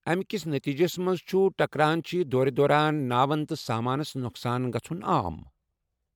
اَمہِ کِس نٔتیجَس منٛز چھُ ٹکرانٕچہِ دورِ دوران ناوَن تہٕ سامانَس نۄقصان گژھُن عام۔